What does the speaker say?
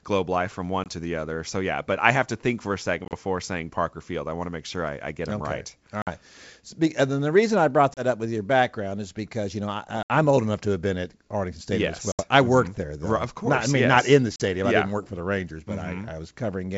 Globe Life from one to the other. So yeah, but I have to think for a second before saying Parker Field. I want to make sure I, I get them okay. right. All right. And then the reason I brought that up with your background is because you know I, am old enough to have been at Arlington Stadium yes. as well. I mm-hmm. worked there, though. Of course. Not, I mean, yes. not in the stadium. Yeah. I didn't work for the Rangers, but mm-hmm. I, I was covering